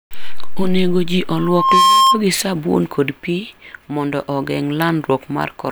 Onego ji oluok lwedo gi sabun kod pi mondo ogeng' landruok mar